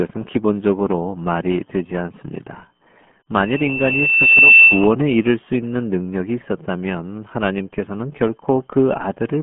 이것은 기본적으로 말이 되지 않습니다. 만일 인간이 스스로 구원에 이를 수 있는 능력이 있었다면 하나님께서는 결코 그 아들을